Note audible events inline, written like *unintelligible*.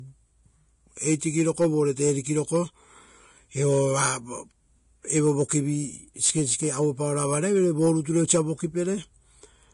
*unintelligible* evoava vovokivi ropiepaoro avaravere vore osia vokipere.